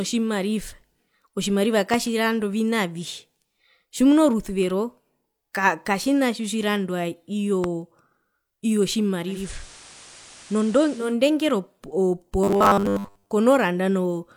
tjimariva otjimariva katjiranda ovina avihe tjimuna orusuvero ka katjina tjitjirandwa iyoo iyo tjimariva nondo nondengero porwao noho kono randa